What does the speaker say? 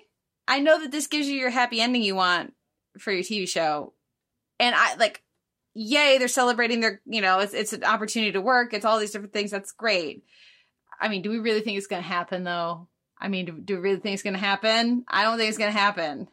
I know that this gives you your happy ending you want for your TV show. And I like, yay, they're celebrating their, you know, it's, it's an opportunity to work. It's all these different things. That's great. I mean, do we really think it's going to happen though? I mean, do, do we really think it's going to happen? I don't think it's going to happen.